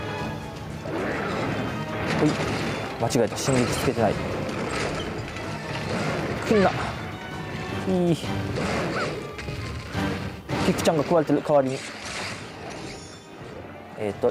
い間違えた進撃つけてない来んないいピクちゃんが食われてる代わりにえっ、ー、と